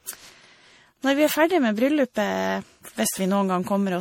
Når vi er ferdig med bryllupet, hvis vi noen gang kommer